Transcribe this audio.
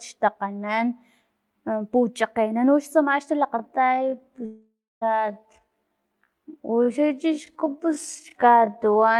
xtakganan, puchakgenan uxla tsama xtalakgatay puskat uxa chixku katuwan xa